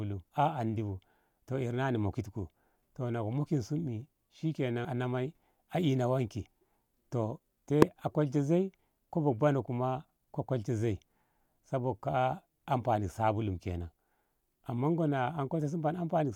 a andi bu toh ƙeri na ni mokitku toh na ko mokitsu e shikenan anamai a ina wanki toh te a koishe zei ko bobbano kuma ko kolshe zei sabok ka. a anfani sabulu kenan amma ngoi na anko ta si man anfani